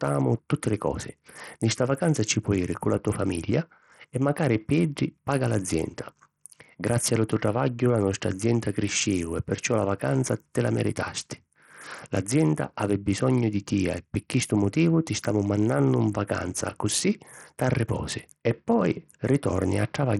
prenotamu tutti li cosi. Nni sta vacanza ci po' jiri cu la to famigghia e macari pi iddi paga l’azienda. Grazi a lu to travagghiu la nostra azienda criscìu e perciò la vacanza ti la meritasti. L’azienda havi bisognu di tia e pi chistu motivu ti stamu mannannu in vacanza accussì t'arriposi e poi ritorni a